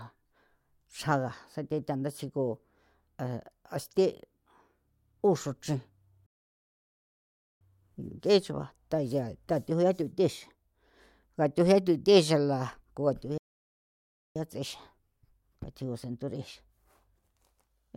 xraga sathethanga siko aste uxruchri ng'e sugua thaya thathua thuthe xre ngathua thuthexra ngathu gexela ko thue ats'exa a thuse gunthurin xii